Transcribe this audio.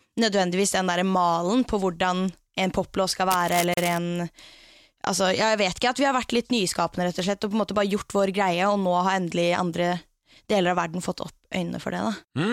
nødvendigvis den derre malen på hvordan en poplåt skal være, eller en altså, Jeg vet ikke, at vi har vært litt nyskapende rett og slett, og på en måte bare gjort vår greie, og nå har endelig andre delar av världen fått upp ögonen för det. Då. Mm.